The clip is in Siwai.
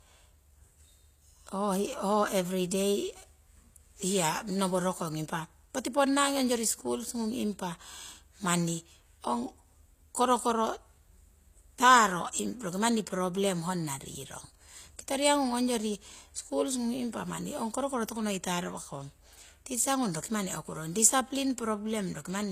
Hoevery aay hianoworokong impah poti ponnah ongyori skuls gung impah manni hong korokoro taro roki manni problem honnah rirong. Kitoriyagung ongyori skulsgung impah manni korokoro tokunoi tarawakong. Teachegung decipline problem roki manni